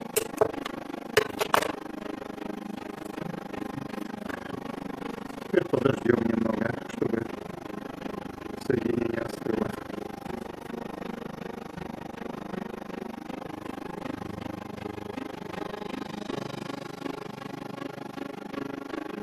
Теперь подождем немного, чтобы соединение остыло.